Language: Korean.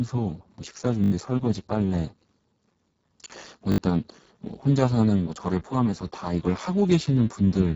청소, 뭐 식사 준비, 설거지, 빨래 뭐 일단 뭐 혼자 사는 뭐 저를 포함해서 다 이걸 하고 계시는 분들